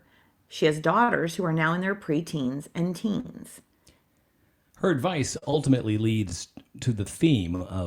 She has daughters who are now in their preteens and teens. Her advice ultimately leads to the theme of